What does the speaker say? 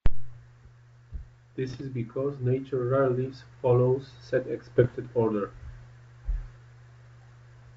This is because nature rarely follows set expected order.